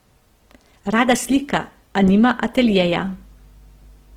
Rada slika, a nima ateljeja.